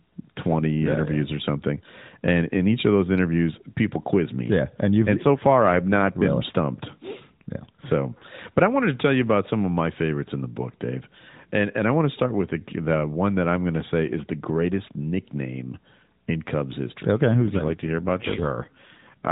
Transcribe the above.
20 yeah, interviews yeah. or something. And in each of those interviews, people quiz me. Yeah. And you've And so far I've not been really? stumped. Yeah. So, but I wanted to tell you about some of my favorites in the book, Dave. And and I want to start with the, the one that I'm going to say is the greatest nickname in Cubs history. Okay, who's Would that? you like to hear about this? Sure.